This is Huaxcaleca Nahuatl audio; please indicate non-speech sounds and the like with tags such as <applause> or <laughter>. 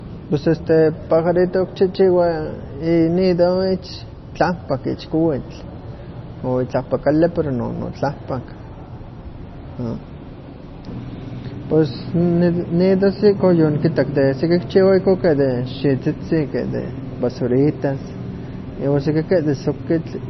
Pus este pajarito kichihchiwa inido tlahpak ich kowitl o itlahpa kali pero no- no tlahpak, <hesitation> pues nidos ihkon yonikitak siki kichiwah ihkon keh de xihtzitzin keh de basuritas, iwa siki keh de sokitl,